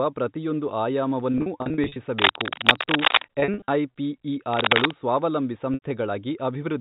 ಪ್ರತಿಯೊಂದು ಆಯಾಮವನ್ನೂ ಅನ್ವೇಷಿಸಬೇಕು ಮತ್ತು ಎನ್ಐಪಿಇಆರ್ ಗಳು ಸ್ವಾವಲಂಬಿ ಸಂಸ್ಥೆಗಳಾಗಿ ಅಭಿವೃದ್ಧಿ